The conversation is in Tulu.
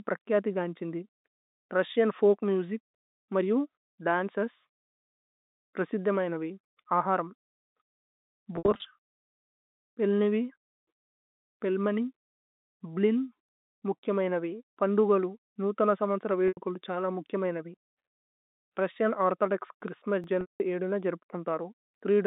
പ്രക്യഥി ഗന്ഛിന്ധി രുസ്സിഅന്। ഫോല്ക് മുസിച് മര്യു ദന്ചേസ് പ്രസിധ്യമൈനവി ആഹരമ്। ബോര്ശ്, പേല്നേവി, പേല്മനി, ബ്ലിന് മുഖ്യമൈനവി। പന്ദുഗലു നൂഥന സമന്സര വേദുകലു ഛല। മുഖ്യമൈനവി രുസ്സിഅന് ഓര്ഥോദോക്സ് ഛ്ഹ്രിസ്ത്മസ്। ജനുഅര്യ് ക്രീദലു